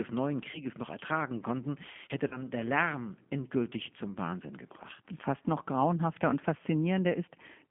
des neuen Krieges noch ertragen konnten, hätte der Lärm endgültig zum Wahnsinn gebracht. Fast noch grauenhafter und faszinierender ist,